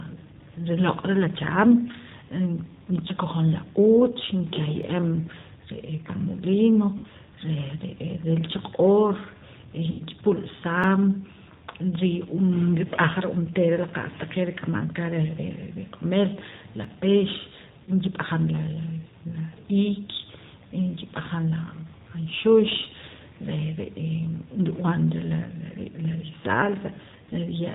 nriloq'ra la chaam nkikojom la uuch kah ye'eem pan molino reh re'ee rilacha q'oor reh nkipu'lsaam nrip'ajara onteera la qa'sa taqee' rik'amam ka reh riq'omil la pix nkip'ajam la iik nkip'ajam la anxux reh re'ee nrib'anara la risalsa reh nriye'ra